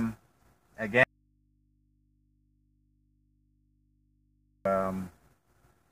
Again, um,